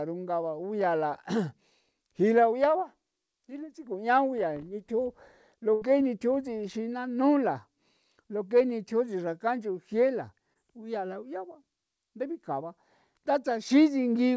larunga ba uya la jira uyua ba dilee kujiduñao yaa ba nitju lo que estjino nchiixi ti nanula lo que es tji no nichakaxi ncho jie'la kuya uyala ba dabika'o ba ta tsaxin singi